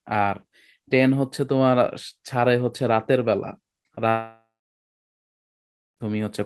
আর train হচ্ছে তোমার ছাড়ে হচ্ছে রাতের বেলা তুমি হচ্ছে